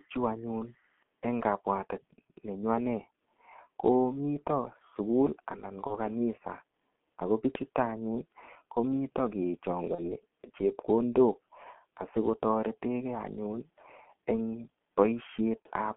bichu anyun eng kabwatet nenyu anee, komitoi sukul anan ko kanisa. Ako bichuto anyun, komito kechangani chepkondok. Asikotoretekey anyun eng boisiet ab